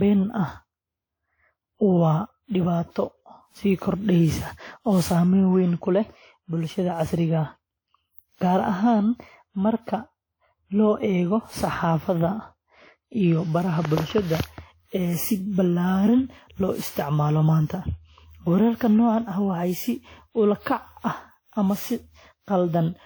been ah", waa dhibaato sii kordheysa oo saameyn weyn ku leh bulshada casriga ah, gaar ahaan marka la eego saxaafadda iyo baraha bulshada ee si ballaaran loo isticmaalo maanta; wararka noocan ah waxay si ula kac ah ama si khaldan